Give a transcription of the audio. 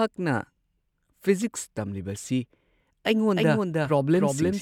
ꯑꯩꯍꯥꯛꯅ ꯐꯤꯖꯤꯛꯁ ꯇꯝꯂꯤꯕꯁꯤ ꯑꯩꯉꯣꯟꯗ ꯄ꯭ꯔꯣꯕ꯭ꯂꯦꯝꯁꯤꯡꯁꯤꯅ